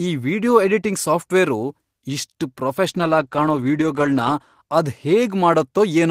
ಈ video editing software ಇಷ್ಟ್ professional ಆಗ್ ಕಾಣೋ ವೀಡಿಯೊಗಳ್ನ ಅದ್ಹೇಗ್ ಮಾಡತ್ತೋ